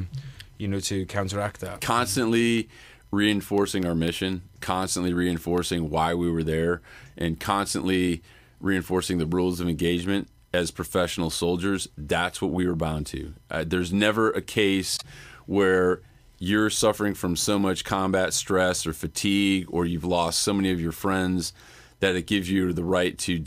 you know, to counteract that. Constantly reinforcing our mission, constantly reinforcing why we were there, and constantly reinforcing the rules of engagement as professional soldiers. That's what we were bound to. Uh, there's never a case where you're suffering from so much combat stress or fatigue, or you've lost so many of your friends that it gives you the right to